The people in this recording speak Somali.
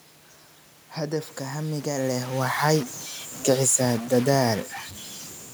Hadafka hamiga leh waxa ay kicisaa dadaal.